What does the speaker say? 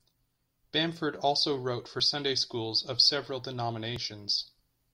Bamford also wrote for Sunday schools of several denominations.